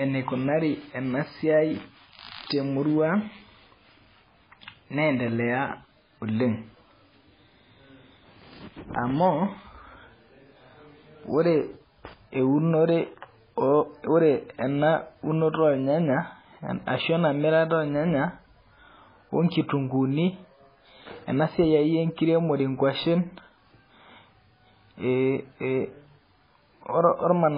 enikunari enasiai temurua ang, nendelea oleng. Amu, ore eunore ore ena unoto ornyanya, ashu enamirita ornyanya onkitunkuuni, enasiai akeyie enkiremore nkwashen,